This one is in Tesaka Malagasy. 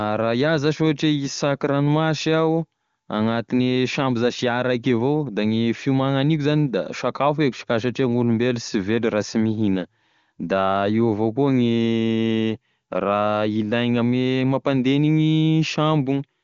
Raha iaho zash ohatry hoe isaky ragnomasy iaho agnatine sambo zash iaho raika avao, da gne fiomana haniko za da sakafo avao satria gn'olombelo sy velo raha sy mihina da eo avao koa gne raha ilaigny ame mampandeha agn'igny sambo igny,